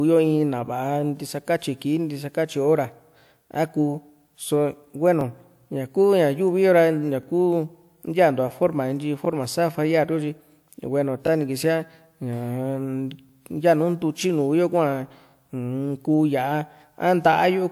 kuyo in na va´a ntisakatyi ki ntisakatyi hora a ku só hueno ña´kú ña yuvi yo ra ña´ku yantua forma ntyi forma sá fallar yo tyi hueno tani kísia ñaa-m yanu ntutyinuuyo kua u-n ku yáa a nta´a yo